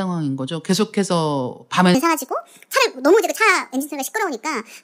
상황인 거죠. 계속해서 밤에는 사라지고 차를 너무 이제 그 차 엔진 소리가 시끄러우니까